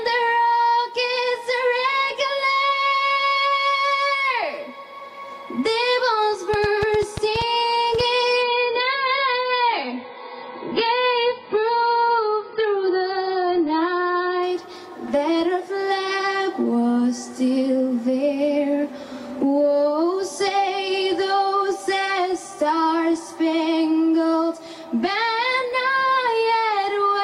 star-spangled banner.